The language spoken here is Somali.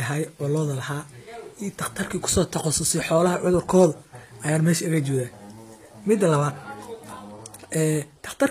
iska lahaa iyo daqtarka daweyn rabe inaan xafada barto wax yaabaha xiisaha leh oo aad